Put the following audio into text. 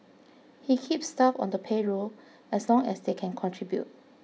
he keeps staff on the payroll as long as they can contribute